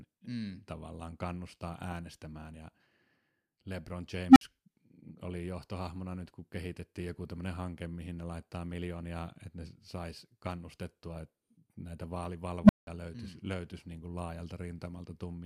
mm. tavallaan kannustaa äänestämään ja LeBron James oli johtohahmona nyt, kun kehitettiin joku tämmöinen hanke, mihin ne laittaa miljoonia, että ne sais kannustettua, että näitä vaalivalvojia löytyisi, mm. löytyisi niin kuin laajalta rintamalta tummien